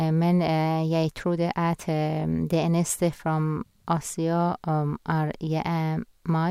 Men jeg trodde at det eneste from Asia er je meg.